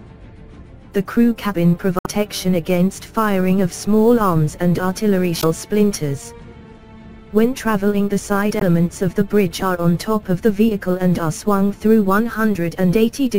the crew cabin provides protection against firing of small arms and artillery shell splinters. When traveling the side elements of the bridge are on top of the vehicle and are swung through 180